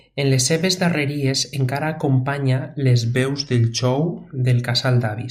En les seves darreries encara acompanya les veus del Xou del Casal d'Avis.